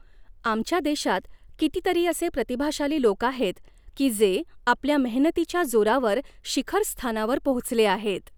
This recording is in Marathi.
आमच्या देशात कितीतरी असे प्रतिभाशाली लोक आहेत, की जे आपल्या मेहनतीच्या जोरावर शिखरस्थानावर पोहचले आहेत.